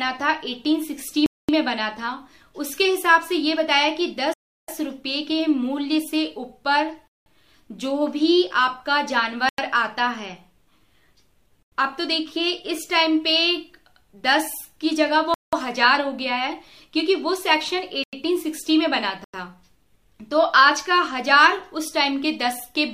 था 1860 में बना था उसके हिसाब से ये बताया कि दस रुपये के मूल्य से ऊपर जो भी आपका जानवर आता है आप तो देखिए इस टाइम पे दस की जगह वो हजार हो गया है क्योंकि वो सेक्शन 1860 में बना था तो आज का हजार उस टाइम के दस के